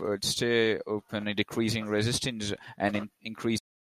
would stay open, decreasing resistance and increasing exhaust